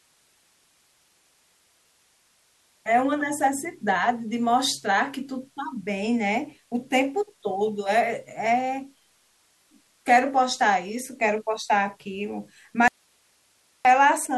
É uma necessidade de mostrar que tudo está bem, né? O tempo todo. É, é, quero postar isso, quero postar aquilo. Mas relação